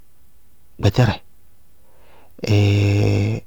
gbɛtɛrɛ